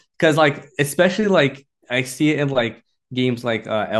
because like especially like I see it in like games like uh,